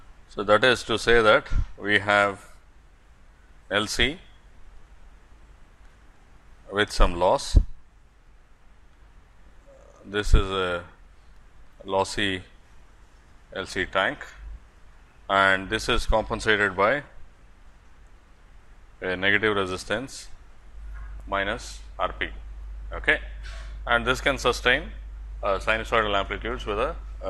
So, that is to say that we have LC with some loss. This is a lossy LC tank and this is compensated by a negative resistance minus Rp. Okay. And this can sustain uh, sinusoidal amplitudes with a uh,